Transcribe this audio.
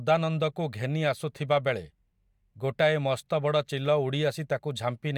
ସଦାନନ୍ଦକୁ ଘେନି ଆସୁଥିବାବେଳେ, ଗୋଟାଏ ମସ୍ତବଡ଼ ଚିଲ ଉଡ଼ିଆସି ତାକୁ ଝାମ୍ପି